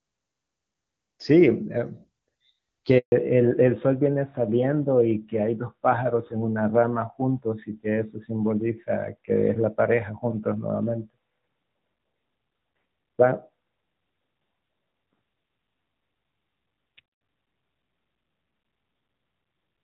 sí, eh, que el, el sol viene saliendo y que hay dos pájaros en una rama juntos y que eso simboliza que es la pareja juntos nuevamente. Va,